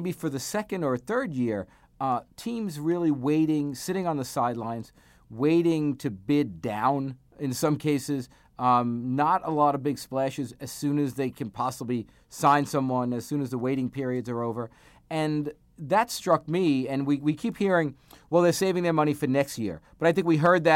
for the second or third year, uh, teams really waiting, sitting on the sidelines, waiting to bid down in some cases. Um, not a lot of big splashes as soon as they can possibly sign someone, as soon as the waiting periods are over. And that struck me, and we, we keep hearing, well, they're saving their money for next year. But I think we heard that